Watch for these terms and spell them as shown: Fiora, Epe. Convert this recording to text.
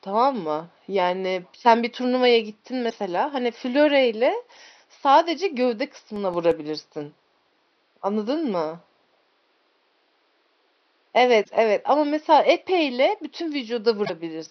Tamam mı? Yani sen bir turnuvaya gittin mesela. Hani Fiora ile sadece gövde kısmına vurabilirsin. Anladın mı? Evet evet ama mesela epeyle bütün vücuda vurabilirsin.